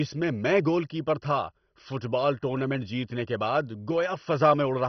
جس میں میں گول کیپر تھا، فٹ بال ٹورنامنٹ جیتنے کے بعد گویا فضا میں اڑ رہا